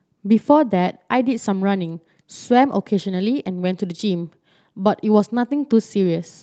before that I did some running swam occasionally and went to the gym but it was nothing too serious